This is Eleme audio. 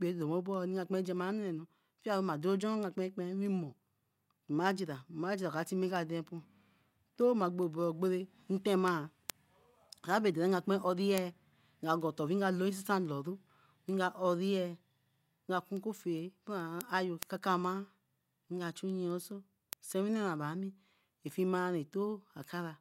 ra domobo in ka kpen jamanaranu ame a denjo na kpenkpen wee mo majida majida ka timimaden pur, toma gbo bo ogbere intemaa agera odiye anga gwan otor nga loo nsisan looru nga oreeye, nga kun okoffae bia ayo kaka ma inga chu yen osowan nwiwene bra ami efimanito akara